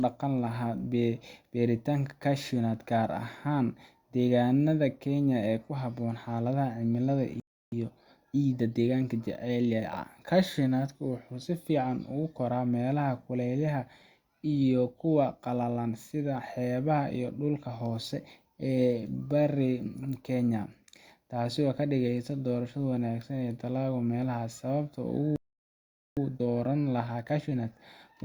dhaqan lahaa beeritaanka cashewnuts gaar ahaan deegaanada Kenya ee ku habboon xaaladaha cimilada iyo ciidda ee geedkani jecel yahay. cashewnuts-ka wuxuu si fiican uga koraa meelaha kuleylaha ah iyo kuwa qalalan, sida xeebaha iyo dhulka hoose ee bariga Kenya, taasoo ka dhigaysa doorasho wanaagsan oo dalag ah meelahaas. Sababta aan ugu dooran lahaa cashewnuts-ka